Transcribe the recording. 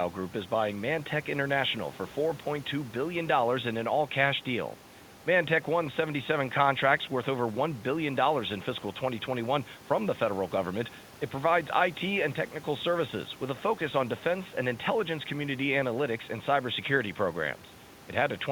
Group is buying ManTech International for $4.2 billion in an all cash deal. ManTech won 77 contracts worth over $1 billion in fiscal 2021 from the federal government. It provides IT and technical services with a focus on defense and intelligence community analytics and cybersecurity programs. It had a